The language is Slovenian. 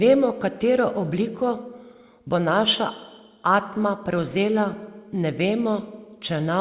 vemo, katero obliko bo naša atma prevzela, ne vemo, če